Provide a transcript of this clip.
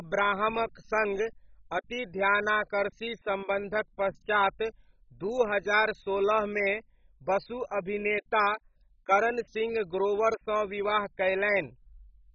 अब्राहमक सङ्ग अति ध्यानाकर्षी सम्बन्धक पश्चात, दू हजार सोलहमे बसु अभिनेता करण सिंह ग्रोवरसँ विवाह कयलनि।